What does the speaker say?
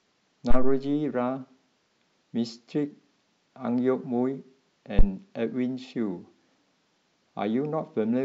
Navroji R Mistri Ang Yoke Mooi and Edwin Siew are you not familiar